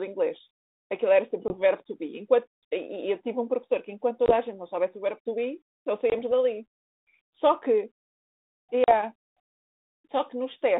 de inglês. Aquilo era sempre verbo to be. Enquanto, e eu tive um professor que enquanto toda a gente não soubesse o verbo to be, não saíamos dali. Só que, yeah, só que nos